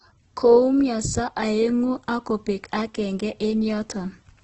Koumionso aengu akobeek agenge eng yoto